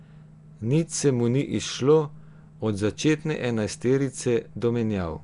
Nič se mu ni izšlo, od začetne enajsterice do menjav.